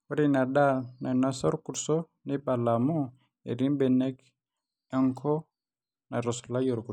ore ina daa nainosa orkurto neibala amu etii mbenek enko naatusulayie